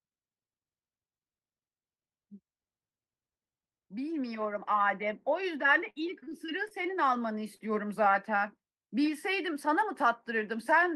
Bilmiyorum Adem. O yüzden de ilk ısırığı senin almanı istiyorum zaten. Bilseydim sana mı tattırırdım? Sen